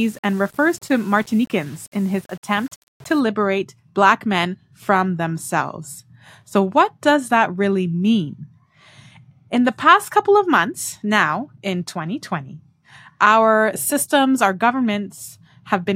and refers to Martinicans in his attempt to liberate black men from themselves. So, what does that really mean? In the past couple of months, now in 2020, our systems, our governments have been